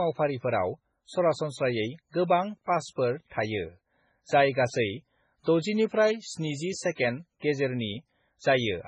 मावफारिफोराव सरासनस्रायै गोबां पासफोर थायो, जाय गासै 60-70 सेकेन्ड गेजेरनि जायो